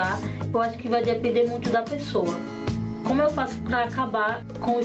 Eu acho que vai depender muito da pessoa. Como eu faço para acabar com o